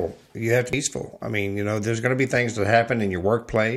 You have to peaceful. I mean, you know, there's going to be things that happen in your workplace